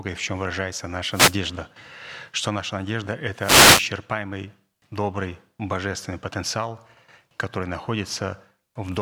и в чем выражается наша надежда. Что наша надежда — это неисчерпаемый, добрый, божественный потенциал, который находится в